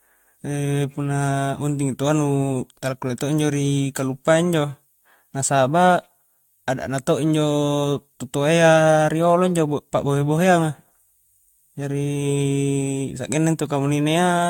punna buntingi taua tala kulle to injo ri kallupai injo na saba' ada'na to injo tu-tua iya riolo injo pa'bohe-boheanga jari sa'genna intu kamuninna iya